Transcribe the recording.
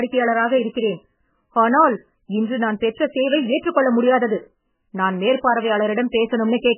வாடிக்கையாளராக இருக்கிறேன், ஆனால் இன்று நான் பெற்ற சேவை ஏற்றுக்கொள்ள முடியாதது. நான் மேற்பார்வையாளரிடம் பேசணும்னு